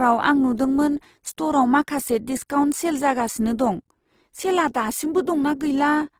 आं नुदोंमोन स्ट'रआव माखासे डिस्काउन्ट सेल जागासिनो दं। सेलआ दासिमबो दं ना गैला